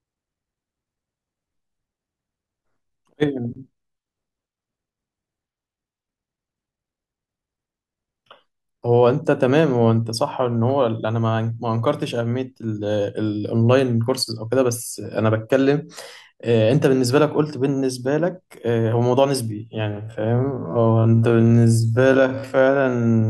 أيوة. هو انت تمام هو انت صح ان هو انا ما ما انكرتش اهميه ال- الاونلاين كورسز او كده بس انا بتكلم آه، انت بالنسبه لك قلت بالنسبه لك آه، هو موضوع نسبي يعني فاهم هو انت بالنسبه لك فعلا